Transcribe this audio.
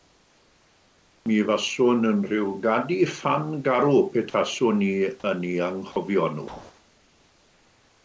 Mi faswn yn rhyw gadi ffan garw petaswn i yn eu hanghofio nhw.